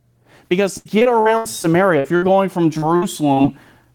Because to get around Samaria, if you're going from Jerusalem